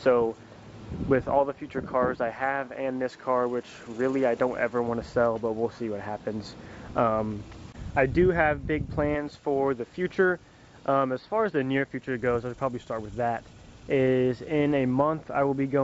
So with all the future cars I have and this car, which really I don't ever want to sell, but we'll see what happens. Um, I do have big plans for the future. Um, as far as the near future goes, I'll probably start with that. Is in a month I will be